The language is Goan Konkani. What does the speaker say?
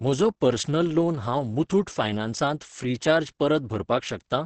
म्हजो पर्सनल लोन हांव मुथूट फायनॅन्सांत फ्रीचार्ज परत भरपाक शकतां?